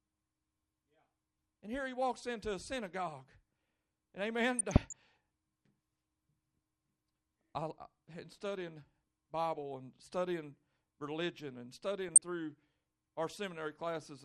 And here he walks into a synagogue. And amen. I, and studying Bible and studying religion and studying through our seminary classes